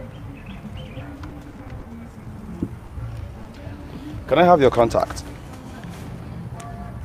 Can I have your contact?